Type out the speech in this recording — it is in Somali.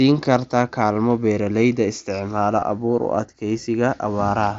siin kartaa kaalmo beeralayda isticmaala abuur u adkeysiga abaaraha.